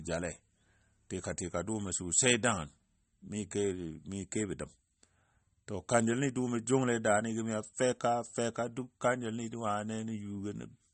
jale, tika tika dʊʊmɔ sosai dəngən mi kel kebɔ dəm. To kaanjəlni dʊʊmɔ jʊngle daani gəmi a feka feka duk kanjəlni na yugən